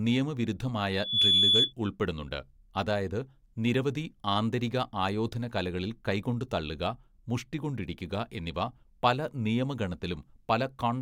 നിയമവിരുദ്ധമായ ഡ്രില്ലുകൾ ഉൾപ്പെടുന്നുണ്ട് അതായത് നിരവധി ആന്തരിക ആയോധനകലകളിൽ കൈകൊണ്ടു തള്ളുക, മുഷ്‌ടികൊണ്ടിടിക്കുക എന്നിവ പല നിയമഗണത്തിലും പല